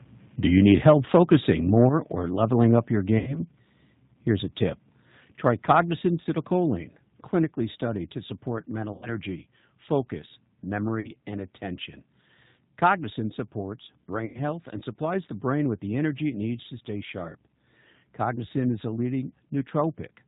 Do you need help focusing more or leveling up your game? Here's a tip try cognizin citicoline, clinically studied to support mental energy, focus, memory, and attention. Cognizin supports brain health and supplies the brain with the energy it needs to stay sharp. Cognizin is a leading nootropic